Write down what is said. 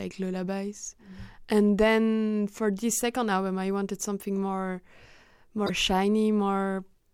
like lullabies. Mm. And then for this second album, I wanted something more, more shiny, more